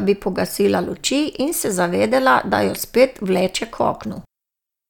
bi pogasila luči, in se zavedela, da jo spet vleče k oknu.